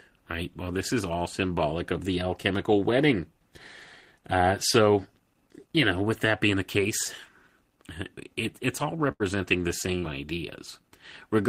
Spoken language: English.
right? Well, this is all symbolic of the alchemical wedding. Uh, so, you know, with that being the case, it, it's all representing the same ideas,